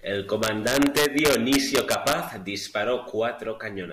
El comandante Dionisio Capaz disparó cuatro